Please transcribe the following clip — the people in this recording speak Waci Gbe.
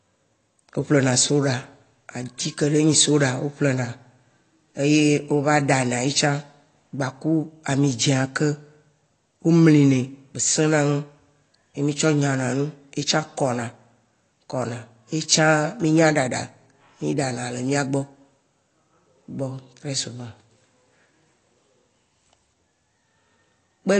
Wo ƒle na soɖa wo ƒle na eye wo va ɖa na ye tsã ku ami dzẽa ke wo mle nɛ wo senaŋu ye mi tsɔ nya na nu ye tsã kɔna, kɔna, ye tsã mi nya ɖaɖa mi ɖa na le mia gbɔ. Bon très souvent